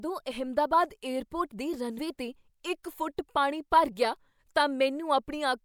ਜਦੋਂ ਅਹਿਮਦਾਬਾਦ ਏਅਰਪੋਰਟ ਦੇ ਰਨਵੇ 'ਤੇ ਇਕ ਫੁੱਟ ਪਾਣੀ ਭਰ ਗਿਆ ਤਾਂ ਮੈਨੂੰ ਆਪਣੀਆਂ